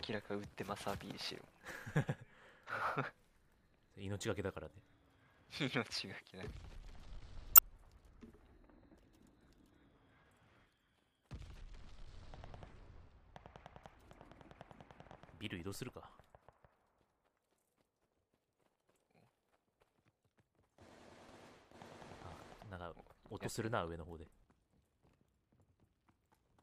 明らか撃ってますアピールしろ 命がけだからね 命がけだ、ねビル移動するかあなんか音するな上の方で